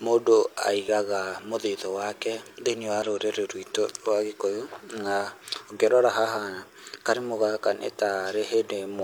mũndũ aigaga mũthitho wake thĩini wa rũrĩrĩ ruitũ rwa Gĩkũyũ, na ũngĩrora haha karimũ gaka nĩta rĩ hĩndĩ